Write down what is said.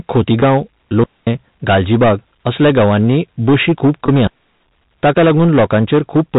खोतीगांव, लोलयें, गालजीबाग असल्या गांवांनी बशी खूब कमी ताका लागून लोकांचेर खूब